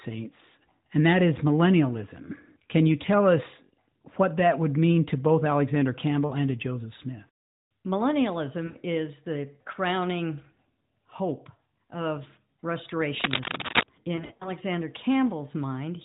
saints, and that is millennialism. Can you tell us what that would mean to both Alexander Campbell and to Joseph Smith? Millennialism is the crowning hope of restorationism. In Alexander Campbell's mind,